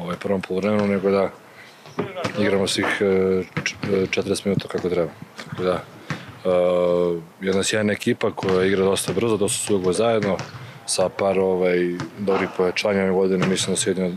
ovaj prvom polovremenu nego da igramo svih 40 e, e, minuta kako treba tako da uh, jedna sjajna ekipa koja igra dosta brzo dosta su zajedno sa par ovaj, dobrih pojačanja ove godine mislim da su jedni